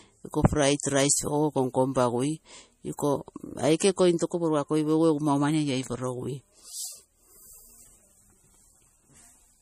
Iko pride rice ogo komkompagui iko aike intoko porugakoi pagu egu mau mani toi porogui.